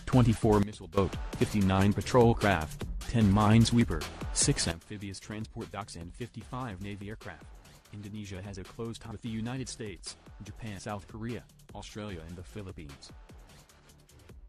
24 missile boat, 59 patrol craft, 10 minesweeper, 6 amphibious transport docks and 55 Navy aircraft. Indonesia has a close ties with the United States, Japan, South Korea, Australia and the Philippines.